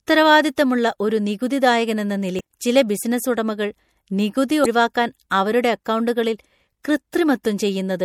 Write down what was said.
ഉത്തരവാദിത്തമുള്ള ഒരു നികുതിദായകനെന്ന നിലയിൽ, ചില ബിസിനസ്സ് ഉടമകൾ നികുതി ഒഴിവാക്കാൻ അവരുടെ അക്കൗണ്ടുകളിൽ കൃത്രിമത്വം ചെയ്യുന്നത്